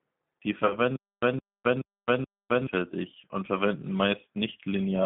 Die verwendeten vielfältig und verwenden meist nichtlineare